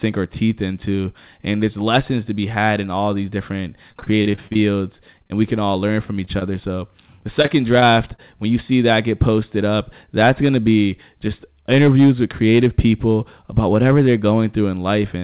sink our teeth into. And there's lessons to be had in all these different creative fields and we can all learn from each other. So the second draft, when you see that get posted up, that's going to be just interviews with creative people about whatever they're going through in life